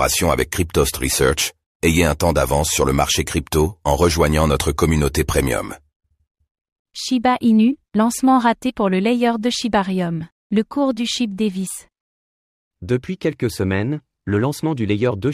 avec Cryptost Research. Ayez un temps d'avance sur le marché crypto en rejoignant notre communauté premium. Shiba Inu, lancement raté pour le layer de Shibarium. Le cours du Shib Davis. Depuis quelques semaines, le lancement du layer 2